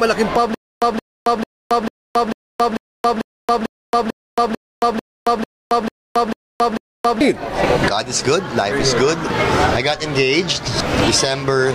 malaking public God is good, life is good. I got engaged December